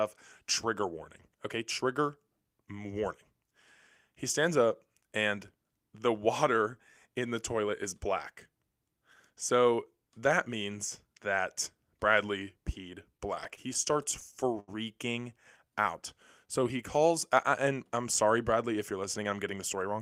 stuff, trigger warning. Okay, trigger warning. He stands up, and the water in the toilet is black. So that means that Bradley peed black. He starts freaking out. So he calls, and I'm sorry, Bradley, if you're listening and I'm getting the story wrong.